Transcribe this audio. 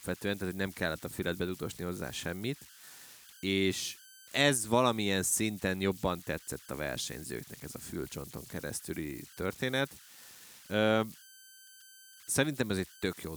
alapvetően, tehát nem kellett a fületbe utosni hozzá semmit, és ez valamilyen szinten jobban tetszett a versenyzőknek, ez a fülcsonton keresztüli történet. Szerintem ez egy tök jó